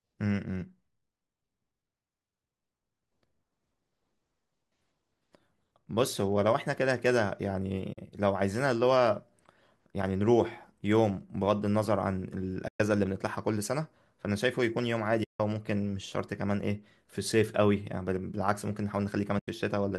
امم بص هو لو احنا كده كده يعني لو عايزينها اللي هو يعني نروح يوم بغض النظر عن الأجازة اللي بنطلعها كل سنة فأنا شايفه يكون يوم عادي اه ممكن مش شرط كمان ايه في الصيف قوي يعني بل- بالعكس ممكن نحاول نخليه كمان الشتاء ولا